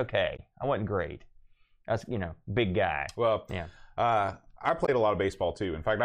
okay. I wasn't great. I was, you know, big guy. Well, yeah. Uh, I played a lot of baseball too. In fact, I